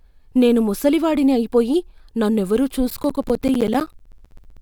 నేను ముసలి వాడిని అయిపోయి నన్నెవరూ చూసుకోక పోతే ఎలా?